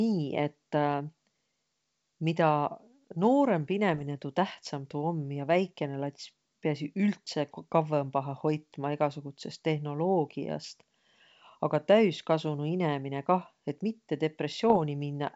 nii, et midä noorõmb inemine, tuu tähtsämb tuu om. Ja väikene lats piäsiq üldse kavvõmbahe hoitma egäsugutsest tehnoloogiast. Aga täüskasunuq inemine kah, et mitte depressiooni minnäq